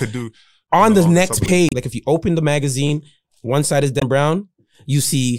on the next page, like if you open the magazine, one side is Denham Brown, you see